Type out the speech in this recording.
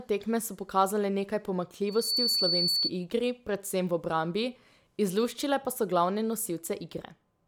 tekme so pokazale nekaj pomanjkljivosti v slovenski igri, predvsem v obrambi, izluščile pa so glavne nosilce igre.